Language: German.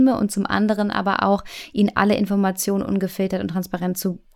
und zum anderen aber auch ihnen alle Informationen ungefiltert und transparent zukommen